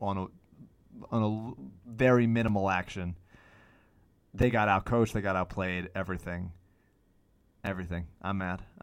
on a on a very minimal action. They got outcoached, they got outplayed, everything. Everything. I'm mad.